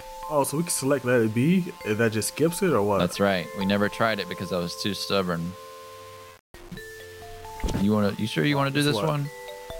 Oh, so we can select let it be? That just skips it or what? That's right. We never tried it because I was too stubborn. You want to? You sure you want to do this what? one?